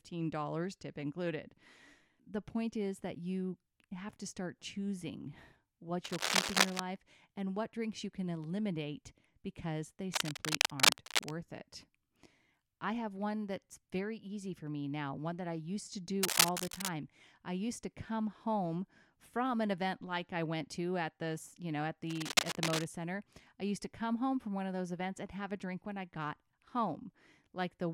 $15, tip included. The point is that you have to start choosing what you'll keep in your life and what drinks you can eliminate because they simply aren't worth it. I have one that's very easy for me now, one that I used to do all the time. I used to come home from an event like I went to at this, you know, at the at the Moda Center. I used to come home from one of those events and have a drink when I got home, like the